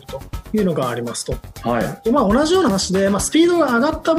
というのがありますと、はいでまあ、同じような話で、まあ、スピードが上がった